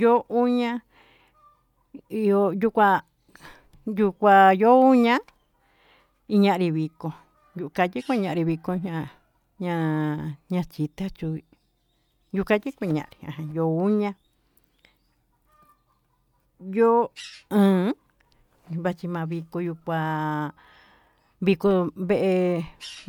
yo'ó uña'a iho yuu kua yo'ó kuá yo'ó ña'a, iañanri vikó yuu kanchinro yaki yukuu ña'a, ña'a ña'a chita chuu yukachi kuña'a ha yo'o uña'a yo'ó an machiya viko yuu kuá, ha viko vee